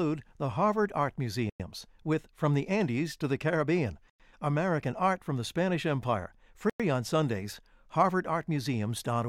the Harvard Art Museums, with From the Andes to the Caribbean, American Art from the Spanish Empire, free on Sundays, harvardartmuseums.org